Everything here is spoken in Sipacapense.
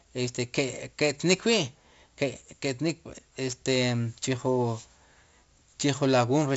ke'tnik wi' ke'tnik este, chijun chijun lawuun